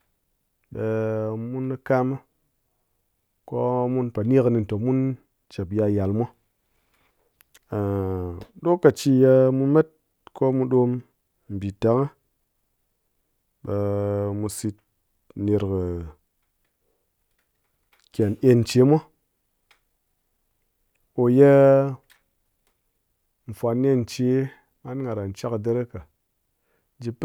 ɓe mun kɨ kam mi ko-o mun po nikɨni te mun jap yal yal mwa, lokochi ye-e mu mat ko mu ɗom mbi tang ɓe mu sit ner ki kyen gyen che mwa ko ye fwan nen che ngan kɨ ran chadir ka ji